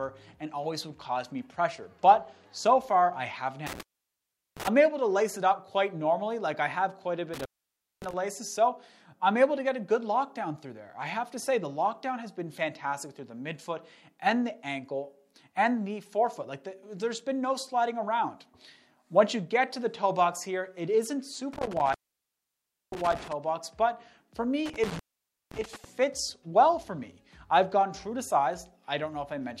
and always would cause me pressure. But so far, I haven't had I'm able to lace it up quite normally, like I have quite a bit laces. So I'm able to get a good lockdown through there. I have to say the lockdown has been fantastic through the midfoot and the ankle and the forefoot. Like the, there's been no sliding around. Once you get to the toe box here, it isn't super toe box, but for me, fits well for me. I've gone true to size. I don't know if I mentioned